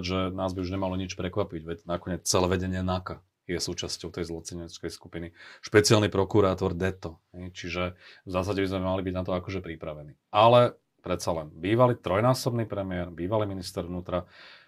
že nás by už nemalo nič prekvapiť, veď nakoniec celé vedenie NAKA je súčasťou tej zločineckej skupiny. Špeciálny prokurátor Deto. Čiže v zásade by sme mali byť na to akože pripravení. Ale predsa len bývalý trojnásobný premiér, bývalý minister vnútra,